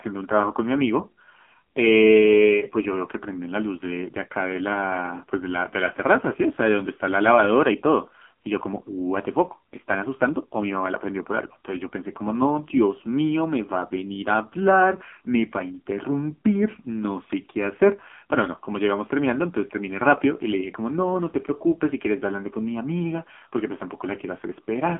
haciendo un trabajo con mi amigo, Eh, pues yo veo que prenden la luz de, de acá de la, pues de la, de la terraza, ¿sí? O sea, de donde está la lavadora y todo. Y yo como, what the fuck, ¿están asustando o mi mamá la prendió por algo? Entonces yo pensé como, no, Dios mío, me va a venir a hablar, me va a interrumpir, no sé qué hacer. Pero bueno, como llegamos terminando, entonces terminé rápido y le dije como, no, no te preocupes, si quieres ve hablando con mi amiga, porque pues tampoco la quiero hacer esperar,